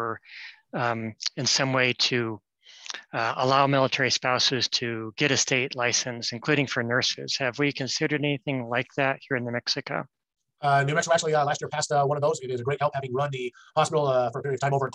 um, in some way to uh, allow military spouses to get a state license, including for nurses. Have we considered anything like that here in New Mexico? Uh, New Mexico actually uh, last year passed uh, one of those. It is a great help having run the hospital uh, for a period of time over in